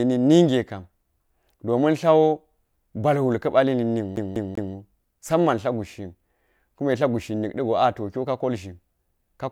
na̱k ninge kam domin tlawo bal wul ka̱ ɓali na̱k ninwu kam musamman tla gushzhin, kuma tla gush zhin nik ɗa̱ go a to kiwo ka kol zhin ka